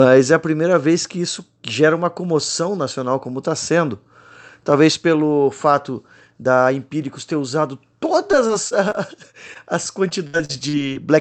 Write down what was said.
mas é a primeira vez que isso gera uma comoção nacional como está sendo. Talvez pelo fato da Empíricos ter usado todas as, as quantidades de black